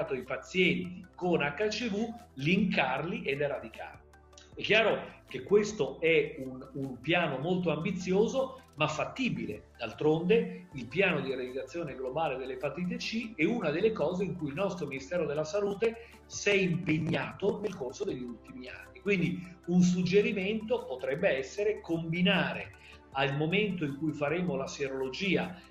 i pazienti con HCV, linkarli ed eradicarli. È chiaro che questo è un, un piano molto ambizioso, ma fattibile. D'altronde, il piano di eradicazione globale dell'epatite C è una delle cose in cui il nostro Ministero della Salute si è impegnato nel corso degli ultimi anni. Quindi un suggerimento potrebbe essere combinare al momento in cui faremo la serologia